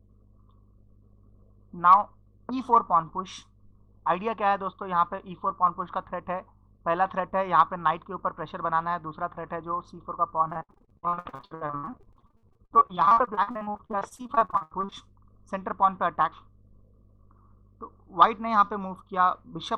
now ई four pawn push idea क्या है दोस्तों यहाँ पे ई फोर पॉन पुश का थ्रेट है पहला थ्रेट है यहाँ पे नाइट के ऊपर प्रेशर बनाना है दूसरा थ्रेट है जो सी फोर का पॉन है वो हमें कैप्चर करना है तो यहाँ पे ब्लैक ने मूव किया C five pawn push centre pawn पे अटैक तो वाइट ने यहाँ पे मूव किया बिशप